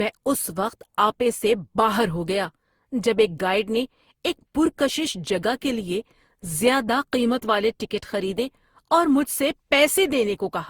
میں اس وقت آپے سے باہر ہو گیا جب ایک گائیڈ نے ایک پرکشش جگہ کے لیے زیادہ قیمت والے ٹکٹ خریدے اور مجھ سے پیسے دینے کو کہا۔